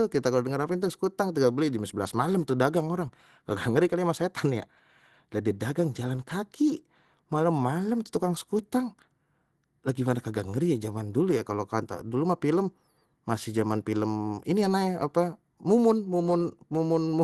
kita kalau denger ape tuh, sekuteng tingal beli jam sebelas malam tuh dagang orang, kagak ngeri kali ama setan ya lha die dagang jalan kaki malem-malem tukang sekuteng lha gimana kagak ngeri ya, jaman dulu ya kalau kata dulu mah film masih jaman film inian naik apa mumun mumun mumun